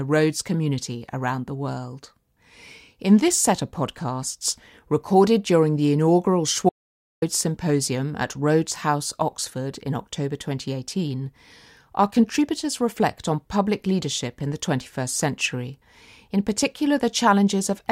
Rhodes community around the world. In this set of podcasts, recorded during the inaugural Schwarzman Rhodes Symposium at Rhodes House, Oxford in October 2018, our contributors reflect on public leadership in the 21st century, in particular the challenges of